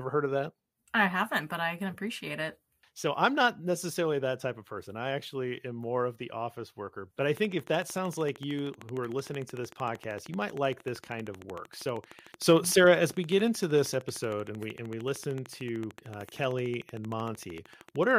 ever heard of that? I haven't, but I can appreciate it. So I'm not necessarily that type of person. I actually am more of the office worker. But I think if that sounds like you who are listening to this podcast, you might like this kind of work. So, so mm-hmm. Sarah, as we get into this episode and we and we listen to uh, Kellie and Monty, what are